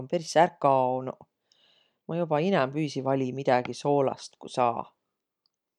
um peris ärq kaonuq. Ma joba inämbüisi vali midägi soolast, ku saa.